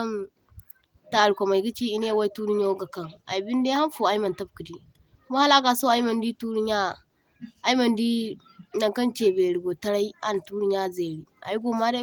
tarikwamai gachi enai wai turi nyawai gakan, I bindai han fo I man taba ka di, kuma hala aga aymaŋdi turiya aymaŋdi nan kaŋ chaiberi go tarai ana turi nya zairi ay go ma’day